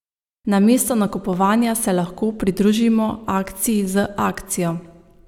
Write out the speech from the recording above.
Namesto nakupovanja se lahko pridružimo akciji z akcijo.